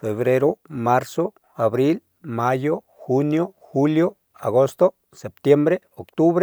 febrero, marzo, abril, mayo, junio, julio, agosto, septiembre, octubre,